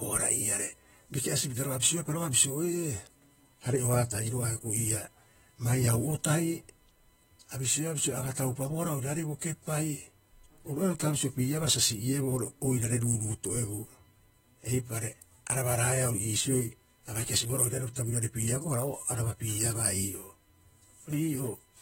ii are, biki'asipita roga'a bisioepa roga'a bisio ee, hare'ohaa tahi rogaa hioko'i ii'aa, bai hau'o tahi. A bisioea bisio a aga taupabohara oiraarei bo kepai. Oru oira utaha'a bisio piiabaa sa si'ieboo oo'ore oirare ruuruuto'ebuu. Eipare, arabaraeaa ori iisioi, a bai kasibohara oiraarei o tabirioarei piiabohara, o araba piiabaa ii'oo. Ori ii'oo